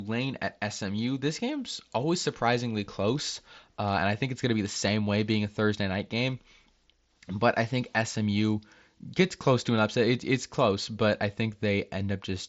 Tulane at SMU. This game's always surprisingly close, uh, and I think it's going to be the same way being a Thursday night game. But I think SMU gets close to an upset. It, it's close, but I think they end up just